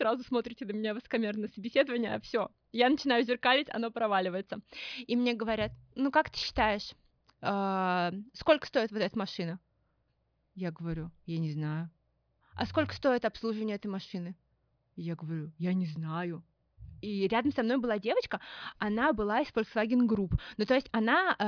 сразу смотрите на меня воскомерно на собеседование, а все. Я начинаю зеркалить, оно проваливается. И мне говорят, ну как ты считаешь, а, сколько стоит вот эта машина? Я говорю, я не знаю. А сколько стоит обслуживание этой машины? Я говорю, я не знаю и рядом со мной была девочка, она была из Volkswagen Group. Ну, то есть она,